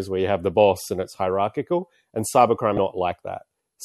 where you have the boss and it's hierarchical. And cybercrime not like that.